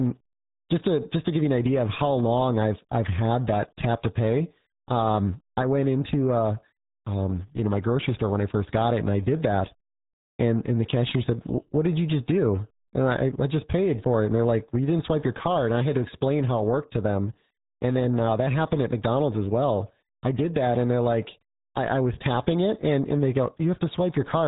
and just to just to give you an idea of how long I've I've had that tap to pay. Um, I went into uh, um, you know my grocery store when I first got it, and I did that, and and the cashier said, "What did you just do?" And I I just paid for it, and they're like, "Well, you didn't swipe your card," and I had to explain how it worked to them, and then uh, that happened at McDonald's as well. I did that, and they're like. I, I, was tapping it and, and they go, you have to swipe your card.